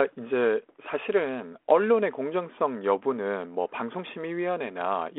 그러니까 이제 사실은 언론의 공정성 여부는 뭐 방송심의위원회나